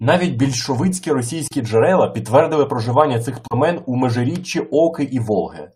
Навіть більшовицькі російські джерела підтвердили проживання цих племен у межиріччі Оки і Волги